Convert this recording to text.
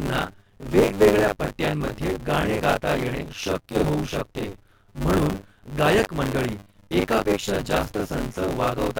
त्यांना वेगवेगळ्या पट्ट्यांमध्ये गाणे गाता येणे शक्य होऊ शकते, म्हणून गायकमंडळी एकापेक्षा जास्त संच वागवतात.